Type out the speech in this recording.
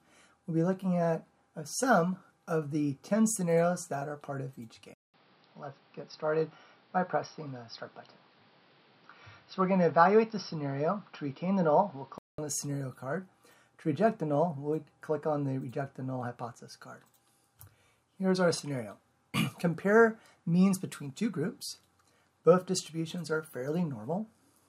We'll be looking at a sum of the 10 scenarios that are part of each game. Let's get started by pressing the start button. So we're going to evaluate the scenario. To retain the null, we'll click on the scenario card. To reject the null, we'll click on the reject the null hypothesis card. Here's our scenario. Compare means between two groups. Both distributions are fairly normal.